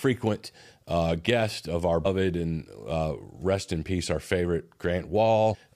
frequent uh, guest of our beloved and uh, rest in peace, our favorite Grant Wahl